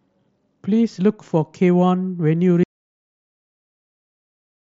please look for Kevon when you reach